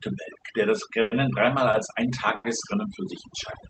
Zoetemelk, der das Rennen dreimal als Eintagesrennen für sich entscheiden